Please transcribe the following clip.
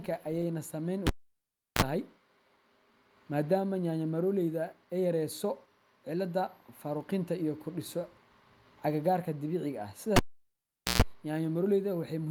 ayayna saameyn leedahay maadaama yanyo maroleydu ay yarayso ciidda faaruqinta oo ay kordhiso cagaarka dabiiciga ah. Sidaas yanyo maroleydu waxay